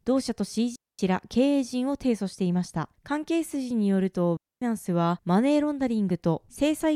同社と CG 氏ら経営陣を提訴していました。関係筋によると、ナンスはマネーロンダリングと制裁